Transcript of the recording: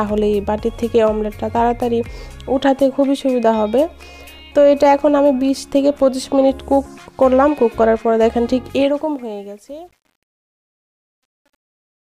তাহলে এই বাটির থেকে অমলেটটা তাড়াতাড়ি উঠাতে খুবই সুবিধা হবে তো এটা এখন আমি 20 থেকে 25 মিনিট কুক করলাম কুক করার পর দেখেন ঠিক এরকম হয়ে গেছে একদমই লাশ